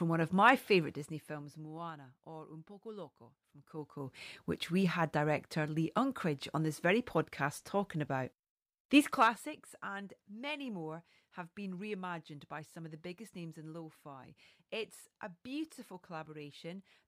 one of my favourite Disney films, Moana, or Un Poco Loco from Coco, which we had director Lee Unkrich on this very podcast talking about. These classics and many more have been reimagined by some of the biggest names in lo fi. It's a beautiful collaboration.